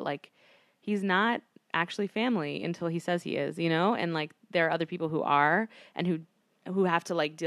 like he's not actually family until he says he is, you know? And like there are other people who are and who who have to like deal